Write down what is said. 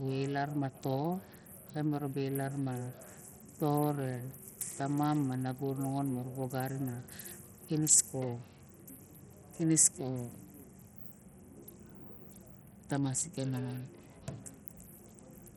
ma to taem bala ra gunon ma to kaim balara ma to mala balar ma tamam ma nago re nongon ma kinis ko tamasik ke nongon